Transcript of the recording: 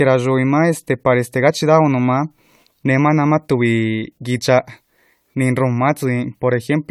rashúyimah. este par gachihidaunuhmah, nin náha este néhemah náhamah tuhbi gui´dx, nin rúhunmah tzín por